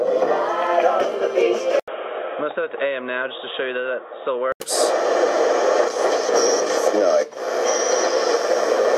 I'm gonna set it to AM now just to show you that that still works.